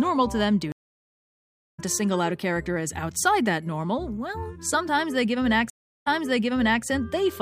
normal to them due to single out a character as outside that normal, well, sometimes they give him an accent they